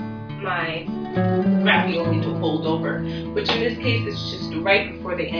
my ravioli to fold over, which in this case is just right before the